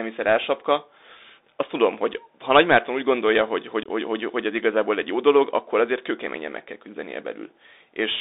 élelmiszer elsapka, azt tudom, hogy ha Nagy Márton úgy gondolja, hogy, hogy, hogy, hogy, hogy ez igazából egy jó dolog, akkor azért kőkeményen meg kell küzdenie belül. És